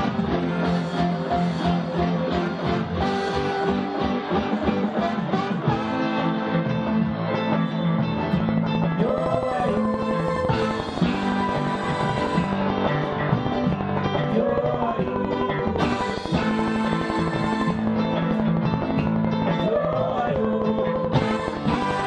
Hallelujah.